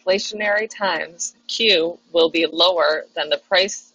inflationary times, Q will be lower than the price-to-book